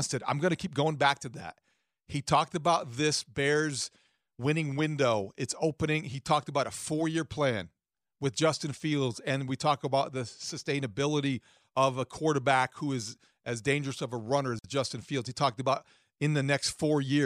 Wannstedt? I'm going to keep going back to that. He talked about this Bears winning window. It's opening. He talked about a four year plan with Justin Fields, and we talk about the sustainability of a quarterback who is as dangerous of a runner as Justin Fields. He talked about in the next four years.